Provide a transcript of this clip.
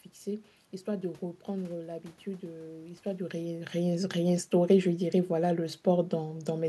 fixé, histoire de reprendre l'habitude, euh, histoire de ré- ré- réinstaurer, je dirais, voilà, le sport dans, dans mes